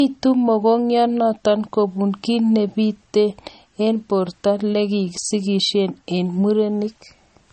Bitu mogongiat notok kobun ki nepitee eng borto leki sigisyet eng murenik